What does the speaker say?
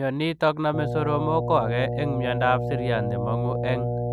Mionitok nomee soromok ko agee eng miondoop siryaat nemangu eng